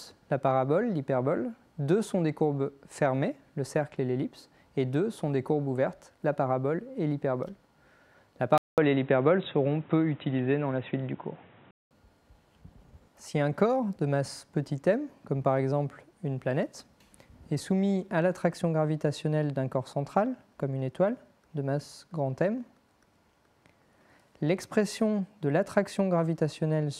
la parabole, l'hyperbole. Deux sont des courbes fermées, le cercle et l'ellipse, et deux sont des courbes ouvertes, la parabole et l'hyperbole. La parabole et l'hyperbole seront peu utilisées dans la suite du cours. Si un corps de masse petit m, comme par exemple une planète, est soumis à l'attraction gravitationnelle d'un corps central, comme une étoile, de masse grand M, l'expression de l'attraction gravitationnelle